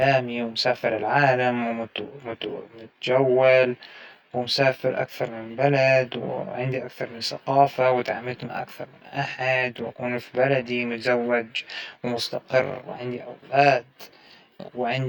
بهدوء تام، لكن ما يعجبنى أمثل إنى مو بشايفته وهاذى